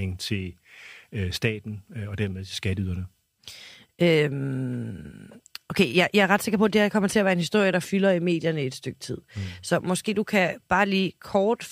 til øh, staten øh, og dermed til skatteyderne. Øhm, Okay, jeg, jeg er ret sikker på, at det her kommer til at være en historie, der fylder i medierne et stykke tid. Mm. Så måske du kan bare lige kort